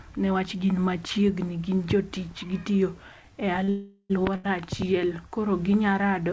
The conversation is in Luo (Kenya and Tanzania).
nikech gin machiegni gin jotich gitiyo e aluora achiel. Koro ginyalo rado